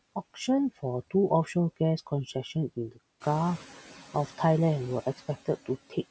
auctions for two offshore gas concessions in the gulf of Thailand were expected to take